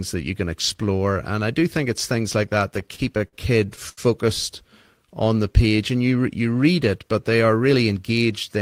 that you can explore. And I do think it's things like that that keep a kid focused on the page, and you you read it, but they are really engaged